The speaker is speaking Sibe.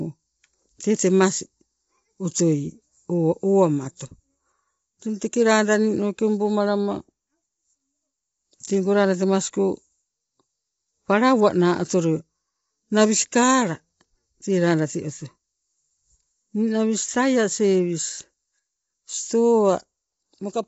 tee temas otoi owamato. Teng teke lada ninoke obomalama tengo lada temasko palauwa naa otoloio, nawis kala tee lada te oto, ninawais taia sewis, stowa maka